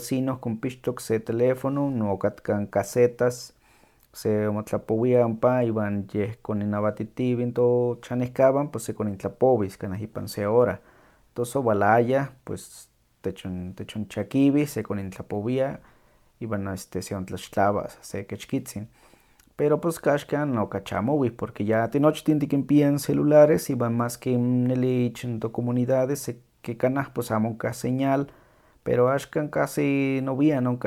tovecinoh konpixtok se teléfono, okatkah n casetas, seonmotlapowia ompa iwan yeh koninnawatitiweh tochanehkawan, pos sekonintlapowis kanah ipan se hora. Tos owalayah pues techon- techonchiakiwih sekonintlapowia, iwan este seontlaxtlawa se kechkitzin, pero keh axkan okachi amo owih porque tinochtin tikimpiah n celulares iwan maski neli ich n tocomunidades seki kanah amo onkah señal, pero axkan casi nowian onkah